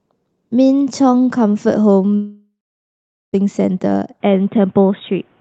Min Chong Comfort Home Shopping Centre and Temple Street